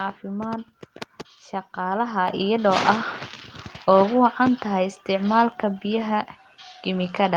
caafimaad shaqaalaha iyadoo ay ugu wacan tahay isticmaalka biyaha kiimikada.